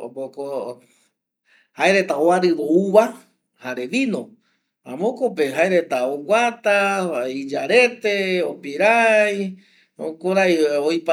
jaereta ovariri uva jare vino jaema jokope jaereta oguata iyarete opirai jukurei vi oiparavo